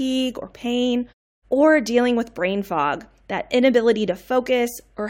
fatigue or pain or dealing with brain fog that inability to focus, or